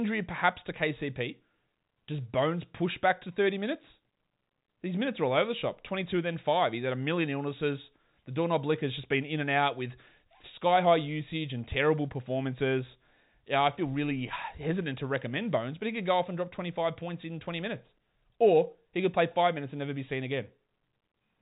injury perhaps to KCP, does Bones push back to 30 minutes? These minutes are all over the shop 22, then 5. He's had a million illnesses. The doorknob lick has just been in and out with sky high usage and terrible performances. Yeah, I feel really hesitant to recommend Bones, but he could go off and drop 25 points in 20 minutes. Or he could play five minutes and never be seen again.